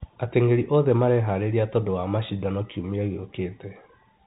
Atengeri othe mareharĩria tondũ wa macindano kĩumia gĩũkĩte